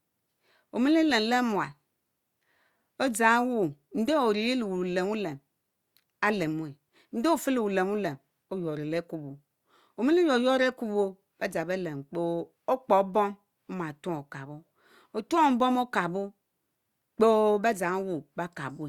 omilie lemlem mual ochangwu ndéé oririe idée le-wulém wulém Alemmue N'deè ofele wulem-walem Oyuóró le Akubó, Omiliyuorrynorr le Akubó, bechang be lem kpo, oma tuong Okabó, Otuong bom okabo kpoobe chàng E'wuu be káp bue,